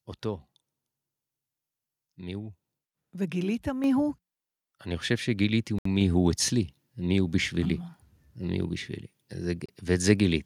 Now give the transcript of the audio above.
אותו. מי הוא? וגילית מי הוא? אני חושב שגיליתי מי הוא אצלי, מי הוא בשבילי. מי הוא בשבילי. זה, ואת זה גיליתי,